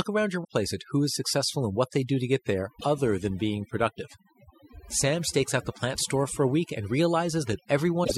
Look around your workplace at who is successful and what they do to get there other than being productive. Sam stakes out the plant store for a week and realizes that everyone